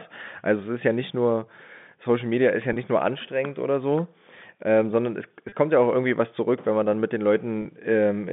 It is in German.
Also es ist ja nicht nur Social Media ist ja nicht nur anstrengend oder so, ähm, sondern es, es kommt ja auch irgendwie was zurück, wenn man dann mit den Leuten ähm,